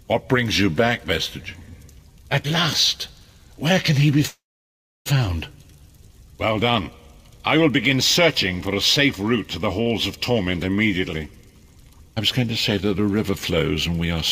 What brings you back, Vestige? At last. Where can he be found? Well done. I will begin searching for a safe route to the Halls of Torment immediately. I was going to say that a river flows and we are